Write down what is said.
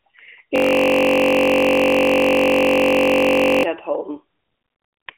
lunsjkonsert holden.